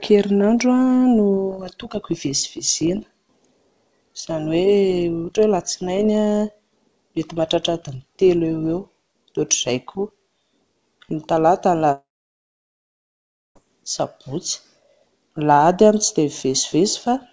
isan-kerinandro no hatokako hivezivezena, izany hoe ohatra hoe ny alatsinainy mety mahatratra adin'ny telo eo ho eo dia ohatran'izay koa ny talata, ny alarobia, asabotsy. Ny alahady aho no tsy dia mivezivezy fa